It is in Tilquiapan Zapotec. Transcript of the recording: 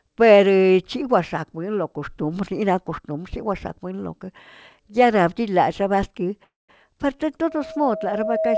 puer chiwax̱a wenlo coxtumbr ninaꞌ coxtumbr xewex̱akwenlokex yaraubtidi lallobertb per de todos mod laꞌa rbakalligaꞌa